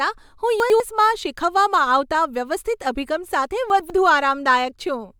કરતાં, હું યુ.એસ.માં શીખવવામાં આવતા વ્યવસ્થિત અભિગમ સાથે વધુ આરામદાયક છું.